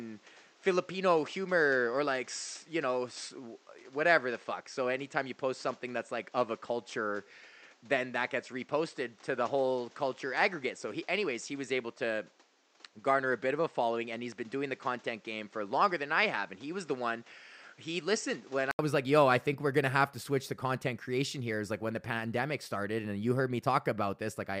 Filipino humor or like, you know, whatever the fuck. So, anytime you post something that's like of a culture, then that gets reposted to the whole culture aggregate. So he, anyways, he was able to garner a bit of a following, and he's been doing the content game for longer than I have. And he was the one he listened when I was like, yo, I think we're gonna have to switch to content creation here. Is like when the pandemic started, and you heard me talk about this. Like I